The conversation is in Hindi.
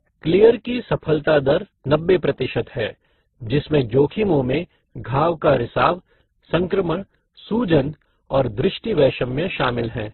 क्लियर की सफलता दर नब्बे प्रतिशत है जिसमें जोखिमों में घाव का रिसाव, संक्रमण, सूजन और दृष्टिवैषम्य शामिल हैं।